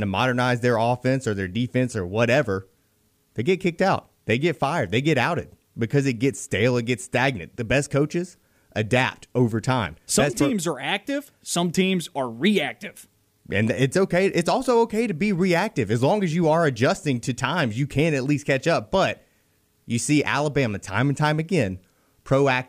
to modernize their offense or their defense or whatever. They get kicked out. They get fired. They get outed because it gets stale. It gets stagnant. The best coaches adapt over time. Some That's teams pro- are active. Some teams are reactive. And it's okay. It's also okay to be reactive as long as you are adjusting to times. You can at least catch up, but you see Alabama time and time again proactively,